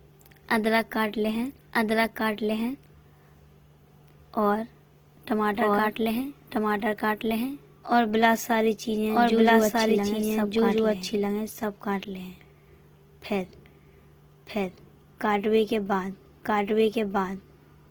अदरक काट लायेन और टमाटर काट लायेन। और बिलात्सरी चीजे जो जो अच्छी लगे सब काट लायेन। फिर काटबे के बाद